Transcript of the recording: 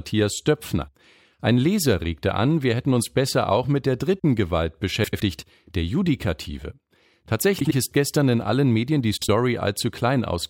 Matthias Döpfner. Ein Leser regte an, wir hätten uns besser auch mit der dritten Gewalt beschäftigt, der Judikative. Tatsächlich ist gestern in allen Medien die Story allzu klein